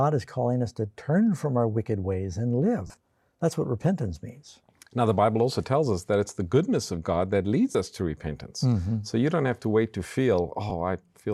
is calling us to turn from our wicked ways and live. That's what repentance means. Now, the Bible also tells us that it's the goodness of God that leads us to repentance. Mm-hmm. So you don't have to wait to feel, oh, I feel